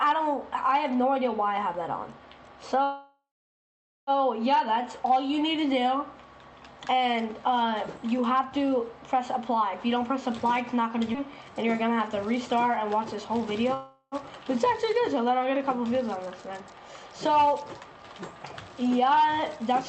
I don't, I have no idea why I have that on. So yeah, that's all you need to do. And uh, you have to press apply. If you don't press apply, it's not gonna do And you're gonna have to restart and watch this whole video. It's actually good, so let I get a couple views on this, man. So, yeah, that's